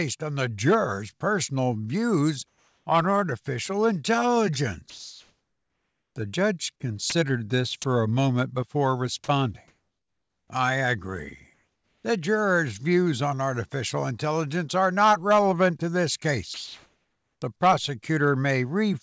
based on the juror's personal views on artificial intelligence. The judge considered this for a moment before responding. I agree. The juror's views on artificial intelligence are not relevant to this case. The prosecutor may